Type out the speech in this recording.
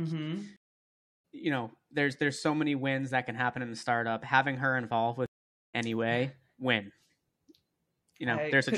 mm-hmm. you know, there's there's so many wins that can happen in the startup. Having her involved with any way, win. You know, I there's a